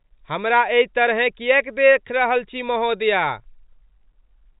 हमरा एहि तरहेँ किएक देखि रहल छी महोदया?